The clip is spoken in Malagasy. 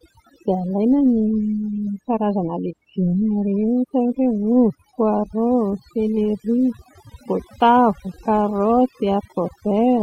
dia alaina ny karazana legioma rehetra ohatra hoe ovy, poirreau, célérie, voatavo, karaoty, haricot vert